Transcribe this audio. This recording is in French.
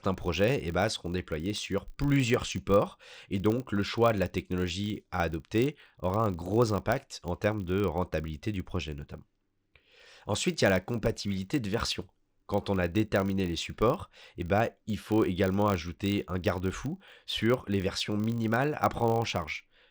projets eh ben, seront déployés sur plusieurs supports, et donc le choix de la technologie à adopter aura un gros impact en termes de rentabilité du projet notamment. Ensuite, il y a la compatibilité de version. Quand on a déterminé les supports, eh ben, il faut également ajouter un garde-fou sur les versions minimales à prendre en charge.